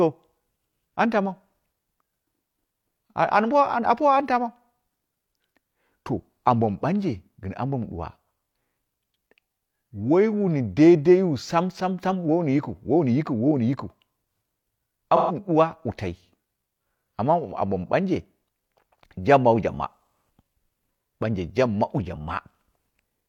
wan tamau, audu an apewo an tamau to ambo mɨ ɓanje, gɨn ambo mɨ duwa, woi muum daidai wu sam sam sam, wai mu yikɨu, wai mu yikiu, banje mɨ duwa wutau amma ambo mɨ ɓanje, jab mawu jab ma, banje jab mawu jabma,